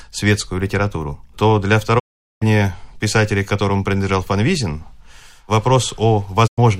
светскую литературу, то для второго поколения писателей, к которому принадлежал Фанвизин, вопрос о возможности